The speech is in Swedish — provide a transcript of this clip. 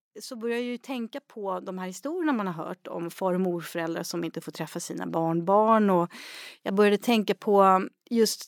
så började jag ju tänka på de här historierna man har hört om far och morföräldrar som inte får träffa sina barnbarn. Och jag började tänka på just